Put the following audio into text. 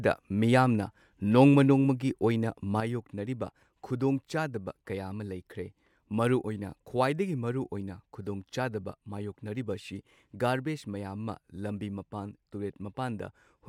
ꯃꯤꯌꯥꯝꯅ ꯅꯣꯡꯃ ꯅꯣꯡꯃꯒꯤ ꯑꯣꯏꯅ ꯃꯥꯏꯌꯣꯛꯅꯔꯤꯕ ꯈꯨꯗꯣꯡꯆꯥꯗꯕ ꯀꯌꯥ ꯑꯃ ꯂꯩꯈ꯭ꯔꯦ꯫ ꯃꯔꯨꯑꯣꯏꯅ ꯈ꯭ꯋꯥꯏꯗꯒꯤ ꯃꯔꯨ ꯑꯣꯏꯅ ꯈꯨꯗꯣꯡꯆꯥꯗꯕ ꯃꯥꯏꯌꯣꯛꯅꯔꯤꯕꯁꯤ ꯒꯥꯔꯕꯦꯁ ꯃꯌꯥꯝ ꯑꯃ ꯂꯝꯕꯤ ꯃꯄꯥꯟ ꯇꯨꯔꯦꯜ ꯃꯄꯥꯟꯗ